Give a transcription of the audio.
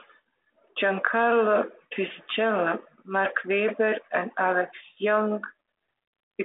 Giancarlo Fisichella, Mark Webber and Alex Yoong